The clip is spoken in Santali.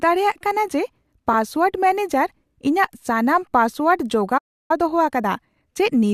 ᱫᱟᱲᱮᱭᱟᱜ ᱠᱟᱱᱟ ᱡᱮ ᱯᱟᱥᱳᱣᱟᱨᱰ ᱢᱮᱹᱱᱮᱡᱟᱨ ᱤᱧᱟᱹᱜ ᱥᱟᱱᱟᱢ ᱯᱟᱥᱳᱣᱟᱨᱰ ᱡᱚᱜᱟᱣ ᱫᱚᱦᱚ ᱟᱠᱟᱫᱟ ᱾ ᱪᱮᱫ